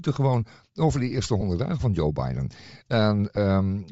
buitengewoon over die eerste honderd dagen van Joe Biden. En ehm,